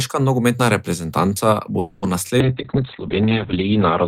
nogometna reprezentanca bo naslednji tekmec Slovenije v ligi narodov.